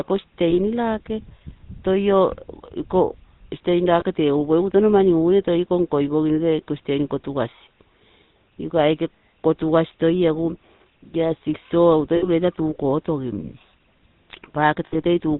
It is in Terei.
ako stain nake toi oo upogigu touno mani ungugui, toi iko kotugasi toi ooo sicso egu weita tuu kotogim. Paketegere toi tua